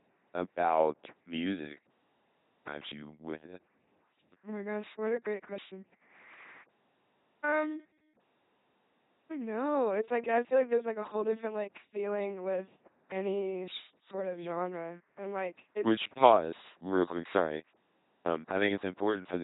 about music drives you with it? Oh my gosh, what a great question. Um don't know. It's like I feel like there's like a whole different like feeling with any sh- sort of genre and like it's Which pause real quick, sorry. okay. I think it's important for the